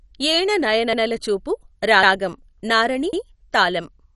ఏణనయనలచూపు రాగం నారణి తాళం